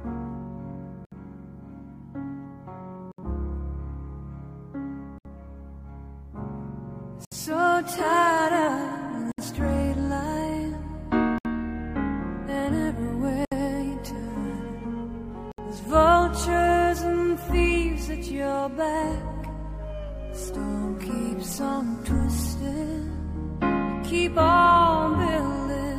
So tired. your back stone keeps on twisting Keep on